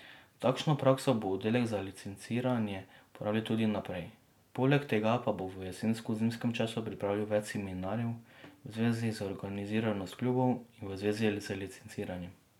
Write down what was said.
Takšno prakso bo oddelek za licenciranje uporabljal tudi naprej, poleg tega pa bo v jesensko zimskem času pripravil več seminarjev v zvezi z organiziranostjo klubov in v zvezi z licenciranjem.